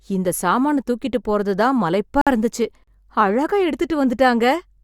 இந்த சாமான் தூக்கிட்டுப் போறது தான் மலைப்பா இருந்துச்சு, அழகா எடுத்துட்டு வந்துட்டாங்க.